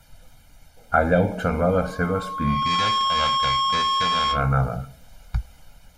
Allà observà les seves pintures a la cartoixa de Granada.